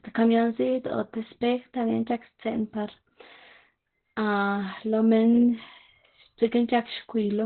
stib kamion ziꞌd o tib spej también c̲h̲akstsiꞌn par lo minn dzekna c̲h̲ak xgwiy lo